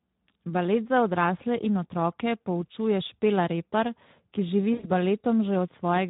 Balet za odrasle in otroke poučuje Špela Repar, ki živi baletom že od svojega